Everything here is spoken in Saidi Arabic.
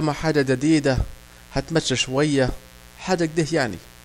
اتعملو حاجة جديدة اتمشى شوية، حاجة اكده يعني